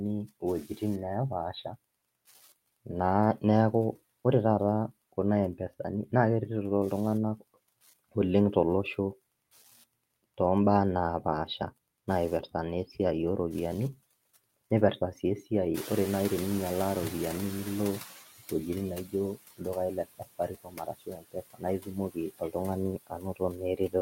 iwojitin nepaasha naa neeku ore taata kuna mpesani naa keretito iltung'anak oleng tolosho tombaa naa napaasha naipirta naa esiai oropiyiani nipirta sii esiai ore naaji teninyialaa iropiyiani nilo iwuejitin naijio ildukai le safaricom arashu mpesa naa itumoki oltung'ani anoto naa eretoto.